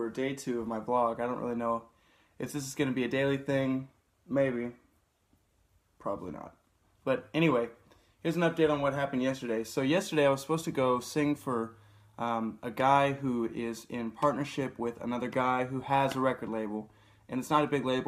or day two of my blog. I don't really know if this is going to be a daily thing. Maybe. Probably not. But anyway, here's an update on what happened yesterday. So yesterday I was supposed to go sing for um, a guy who is in partnership with another guy who has a record label. And it's not a big label,